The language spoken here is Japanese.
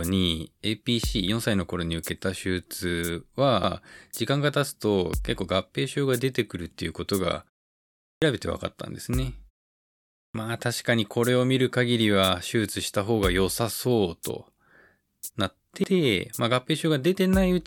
うに APC4 歳の頃に受けた手術は時間が経つと結構合併症が出てくるっていうことがべて分かったんですね。まあ確かにこれを見る限りは手術した方が良さそうとなって、まあ、合併症が出てないう